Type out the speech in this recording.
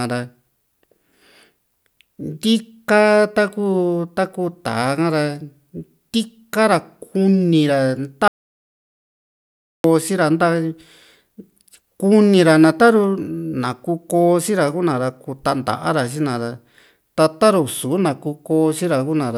ra ntiika ta´ku ta´ku tá´a ra ntikara kuni ra nta´na koo sira kunira na ta´ru na kuu ko´sira kuna ra kuu tantara si´na ra ta taru isuna kuu koosi ra kuna ra